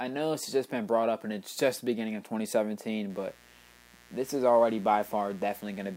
i know this has just been brought up and it's just the beginning of 2017 but this is already by far definitely going to